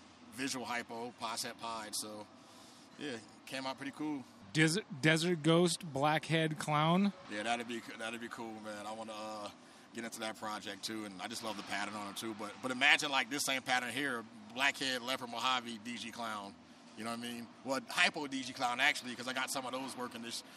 visual hypo, Posset Pied. So, yeah, came out pretty cool. Desert, Desert Ghost Blackhead Clown. Yeah, that'd be that'd be cool, man. I want to uh, get into that project too, and I just love the pattern on it too. But but imagine like this same pattern here: Blackhead, Leopard, Mojave, DG Clown. You know what I mean? Well, hypo DG Clown actually, because I got some of those working this